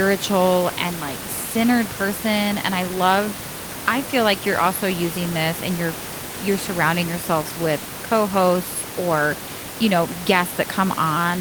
spiritual and like centered person and I love I feel like you're also using this and you're you're surrounding yourselves with co-hosts or you know guests that come on